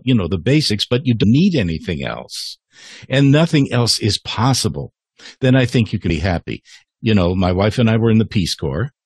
you know, the basics, but you don't need anything else and nothing else is possible, then I think you can be happy. You know, my wife and I were in the Peace Corps